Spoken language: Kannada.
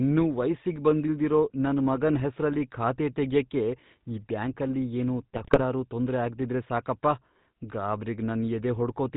ಇನ್ನೂ ವಯ್ಸಿಗ್ ಬಂದಿಲ್ದಿರೋ ನನ್ ಮಗನ್ ಹೆಸ್ರಲ್ಲಿ ಖಾತೆ ತೆಗ್ಯಕ್ಕೆ ಈ ಬ್ಯಾಂಕಲ್ಲಿ ಏನೂ ತಕರಾರು, ತೊಂದ್ರೆ ಆಗ್ದಿದ್ರೆ ಸಾಕಪ್ಪ! ಗಾಬ್ರಿಗ್ ನನ್ ಎದೆ ಹೊಡ್ಕೊತಿದೆ.